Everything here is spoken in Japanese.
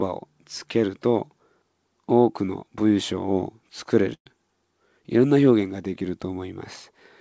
葉をつけると多くの文章を作れるいろんな表現ができると思います。